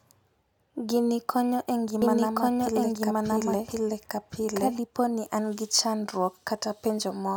Gini konyo e ngimana ma pile ka pile ka diponi an gi chandruok kata penjo